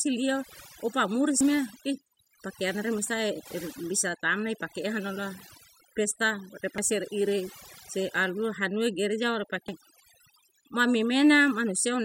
silie opa muri oteimena ih pakeana remesa e bisa taam nei pake'e hanola pesta re pakeane se reire se alu hanue gereja woru pakean mami mena manusia una